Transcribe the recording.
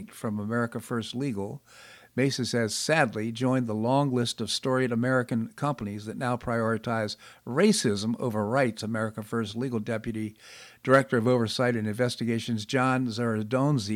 from America First Legal Macy's has sadly joined the long list of storied American companies that now prioritize racism over rights, America First legal deputy director of oversight and investigations John Zaradonzi